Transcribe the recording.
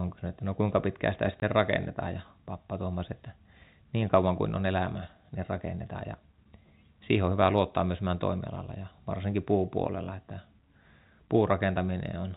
on kysynyt, että no kuinka pitkään sitä sitten rakennetaan. Ja pappa Tuomas, että niin kauan kuin on elämää, ne niin rakennetaan. Ja siihen on hyvä luottaa myös meidän toimialalla ja varsinkin puupuolella, että puurakentaminen on